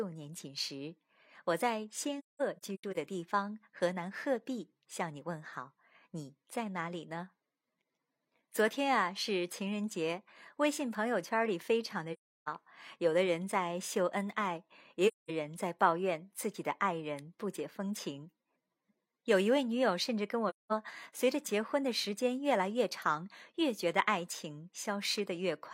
年锦时。我在仙鹤居住的地方——河南鹤壁，向你问好。你在哪里呢？昨天啊，是情人节，微信朋友圈里非常的闹，有的人在秀恩爱，也人在抱怨自己的爱人不解风情。有一位女友甚至跟我说，随着结婚的时间越来越长，越觉得爱情消失的越